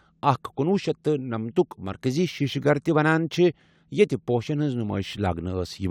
اكھ کُنوُہ شیٚتھ تہٕ نمتک مركزی شیشہ گھر تہِ ونان چھِ ، ییتہِ پوشن ہنز نمٲیش لاگنہٕ ٲس